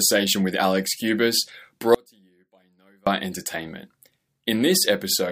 Conversation with Alex Cubis, brought Entertainment. In this episode,